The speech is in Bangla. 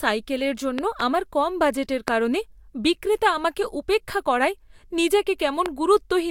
সাইকেলের জন্য আমার কম বাজেটের কারণে বিক্রেতা আমাকে উপেক্ষা করায় নিজেকে কেমন গুরুত্বহীন